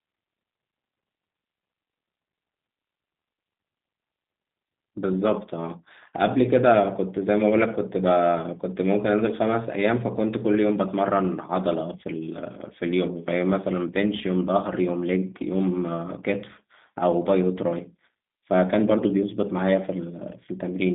بالظبط اه قبل كده كنت زي ما بقولك كنت ب... كنت ممكن انزل خمس ايام فكنت كل يوم بتمرن عضلة في ال... في اليوم فيوم مثلا بنش يوم ظهر يوم ليج يوم آه، كتف او باي وتراي فكان برضو بيظبط معايا في ال... في التمرين